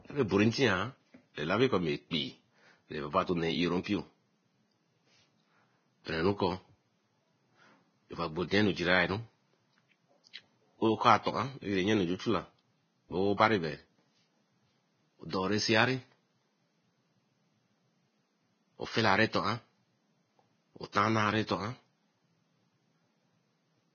oborintiah elabikor bey ekpee ebatonueru eron pio gberenrukor ifagodeni gerae oko aton ah ju chula obari beh dor rah seaer, ofotaretonnah, otonaratonah